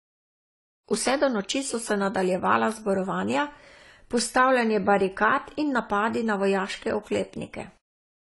Vse do noči so se nadaljevala zborovanja, postavljanje barikad in napadi na vojaške oklepnike.